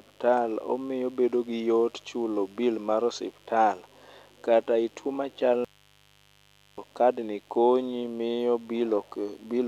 osiptal. Omiyo obedo giyot chulo bill mar osiptal. Kata ituo macha nadi to kad ni konyi miyo bill